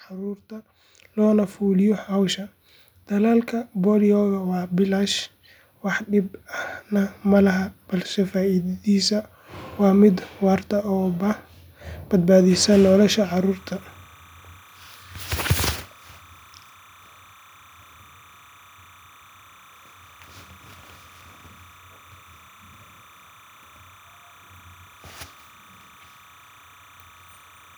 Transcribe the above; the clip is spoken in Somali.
caruurta loona fuliyo hawsha. Tallaalka poliyowga waa bilaash wax dhib ahna malaha, balse faa’iidadiisa waa mid waarta oo badbaadineysa nolosha caruurta.